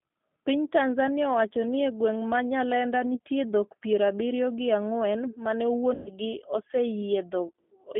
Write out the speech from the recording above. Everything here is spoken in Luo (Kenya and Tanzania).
Piny Tanzania owacho ne e gweng' ma Nyalenda nitie dhok piero abiriyo gi ang'wen mane wuonegi osenyiedhore